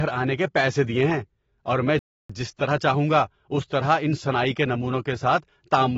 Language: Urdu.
گھر آنے کے پیسے دیے ہیں، اور میں جس طرح چاہوں گا اس طرح ان صناعی کے نمونوں کے ساتھ تعامل